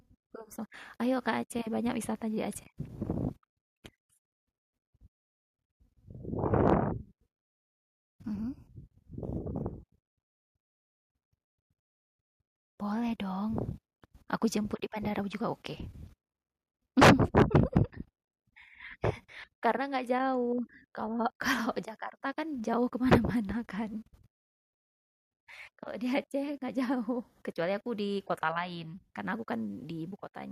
Belum sem- Ayo ke Aceh, banyak wisata di Aceh. Mhm. Boleh dong. Aku jemput di bandara juga oke. Karena nggak jauh. Kalau kalau Jakarta kan jauh kemana mana kan. Kalau di Aceh nggak jauh. Kecuali aku di kota lain. Karena aku kan di ibu kotanya.